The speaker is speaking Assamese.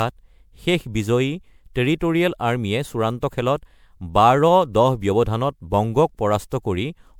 শেষ বিজয়ী টেৰিটৰিয়েল আৰ্মীয়ে চূড়ান্ত খেলত ১২:১০ ব্যৱধানত বংগক পৰাস্ত কৰি